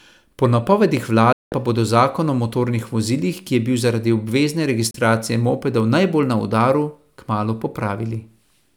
Po napovedih vlade pa bodo zakon o motornih vozilih, ki je bil zaradi obvezne registracije mopedov najbolj na udaru, kmalu popravili.